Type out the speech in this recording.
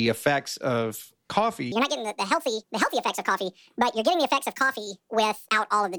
effects of coffee. You're not getting the, the healthy the healthy effects of coffee, but you're getting the effects of coffee without all of the